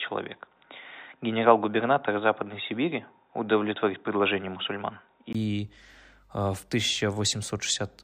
человек. Генерал-губернатор Западной Сибири удовлетворит предложение мусульман и а, в 1860